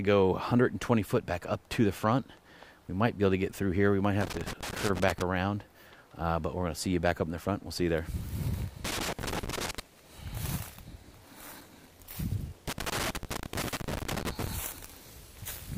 go 120 foot back up to the front. We might be able to get through here. We might have to curve back around, uh, but we're going to see you back up in the front. We'll see you there.